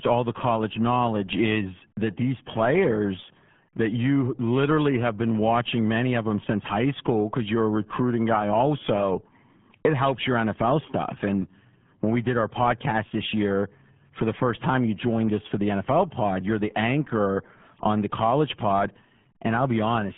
all the college knowledge, is that these players that you literally have been watching many of them since high school because you're a recruiting guy also it helps your nfl stuff and when we did our podcast this year for the first time you joined us for the nfl pod you're the anchor on the college pod and i'll be honest